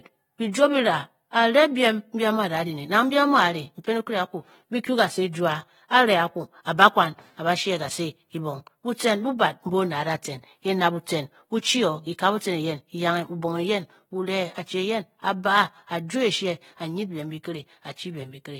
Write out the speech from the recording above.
bi juo bira., a-re byem mbyi a mu a da- rdyi ne nang mbi a mu a a- re mpen okire akkwu bi kyu kasi jwa, a re akwu a ba kwan a ba she kasi kibong butcen bu bat mbu oned a da tcen ke na bu chi o kika butcen eyen ki yanghe, bubung eyen bu ree, a juo eshie, a nyid biem bikire, a chi biem bi kire,